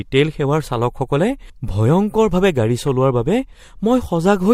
retail সেৱাৰ চালকসকলে ভয়ংকৰভাৱে গাড়ী চলোৱাৰ বাবে মই সজাগ